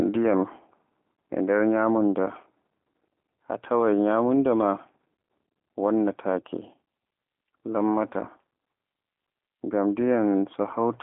ndiyam e nder nyamunda a tawai nyamunda ma wonnotaake, kamata, ngam ndiyam so hautaama